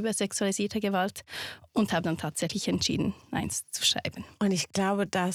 über sexualisierte Gewalt und habe dann tatsächlich entschieden, eins zu schreiben. Und ich glaube, dass